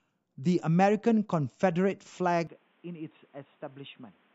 the American Confederate flag in its establishment